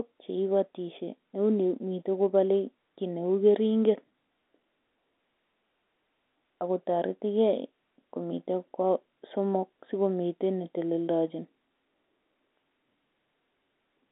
che ibotishe en yu, miten kobole kit neu keringet. Agotoretige komiten ko somok si komiten ne telelndochin .